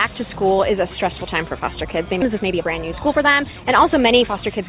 to school is a stressful time for foster kids. They may this may be a brand new school for them, and also many foster kids